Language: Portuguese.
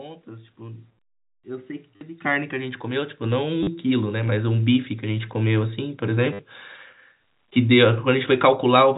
contas, tipo, eu sei que teve carne que a gente comeu, tipo, não um quilo, né? Mas um bife que a gente comeu, assim, por exemplo, que deu, quando a gente foi calcular o